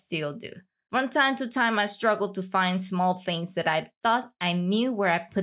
still do. From time to time, I struggle to find small things that I thought I knew where I put